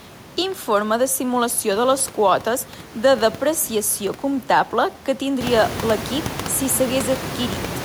Informe de simulació de les quotes de depreciació comptable que tindria l'equip si s'hagués adquirit.